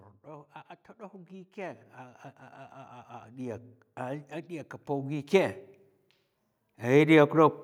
nduh ta nduh gi kè? a diyak. A diyak a pau gi kè ai diyak dauk